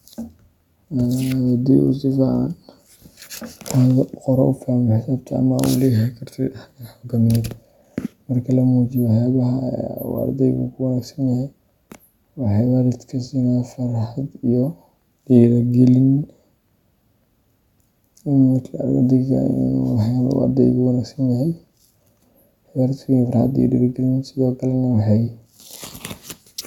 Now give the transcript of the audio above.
u qoro, u fahmo xisaabta ama uu leeyahay karti hoggaamineed. Marka la muujiyo waxyaabaha uu ardaygu ku wanaagsan yahay, waxay waalidka siisaa farxad iyo dhiirigelin, sidoo kalena waxay.